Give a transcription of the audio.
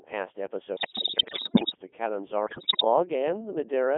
past episodes there and links to Catanzaro's blog and the Madeira